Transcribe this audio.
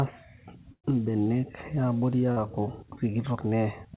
eng'asa mbenek yeeabori aaku sikitok neye